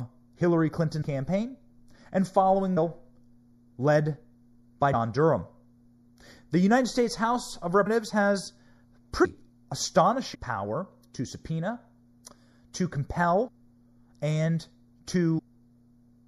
Hillary Clinton's campaign and following trail led by John Durham. The United States House of Representatives has pretty astonishing power to subpoena, to compel, and to